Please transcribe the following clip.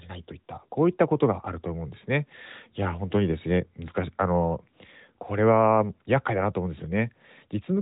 れないといったこういったことがあると思うんですねいや本当にですね難しいあのーこれは厄介だなと思うんですよね。実務